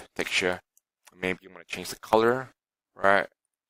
texture maybe you want to change the color right